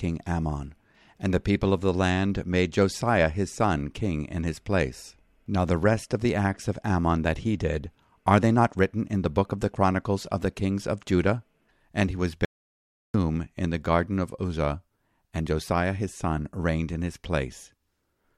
King Amon. And the people of the land made Josiah his son king in his place. Now the rest of the acts of Amon that he did, are they not written in the book of the chronicles of the kings of Judah? And he was buried tomb in the garden of Uzza, and Josiah his son reigned in his place.